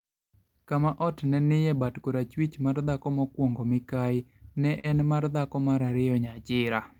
kama ot ma ne nie bat korachwich mar dhako mokwongo (Mikayi) ne en mar dhako mar ariyo (Nyachira),